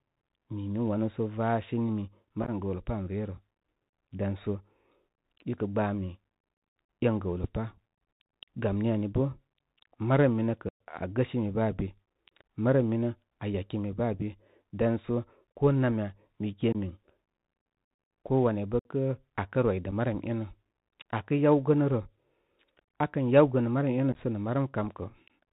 mi min wanúúsə vasimimi marəm gawlə pá am reə ryə rə. Dan so i kə gbami én gawlə pá. Gamni ani bə marəm, minə kə aa gəsəmi bə aa be. Marəm minə aa yakimi bə aa be dan so ko wam, ya mi ge min ko waya bə kə akə rwidə marəm énə. Akə yawgənə rə. Akən yawgənə marəm énə sə nə marəm kam kə